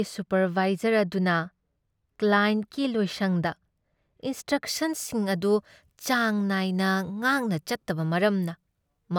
supervisor ꯑꯗꯨꯅ ꯀ꯭ꯂꯥꯌꯦꯟꯠꯀꯤ ꯂꯣꯏꯁꯪꯗ ꯏꯟꯁ꯭ꯇ꯭ꯔꯛꯁꯟꯁꯤꯡ ꯑꯗꯨ ꯆꯥꯡ ꯅꯥꯏꯅ ꯉꯥꯛꯅ ꯆꯠꯇꯕ ꯃꯔꯝꯅ